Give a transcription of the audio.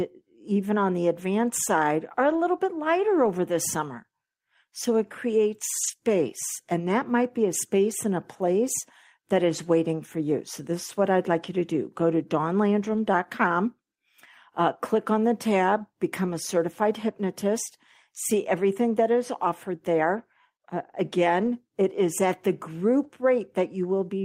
even on the advanced side, are a little bit lighter over this summer. So it creates space, and that might be a space and a place that is waiting for you. So this is what I'd like you to do. Go to dawnlandrum.com, uh, click on the tab, become a certified hypnotist, see everything that is offered there. Uh, again, it is at the group rate that you will be